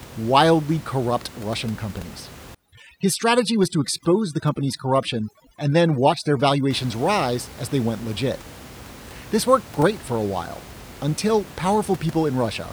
wildly corrupt Russian companies. His strategy was to expose the company's corruption and then watch their valuations rise as they went legit. This worked great for a while, until powerful people in Russia,